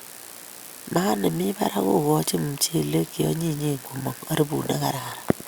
Maat nemii barak kokochin mchelek cheonyinyen komong harufut ne kararan